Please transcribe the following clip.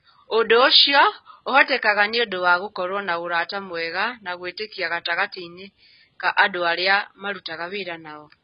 Ũndũ ũcio ũhotekaga nĩ ũndũ wa gũkorũo na ũrata mwega na gwĩtĩkia gatagatĩ-inĩ ka andũ arĩa marutaga wĩra nao.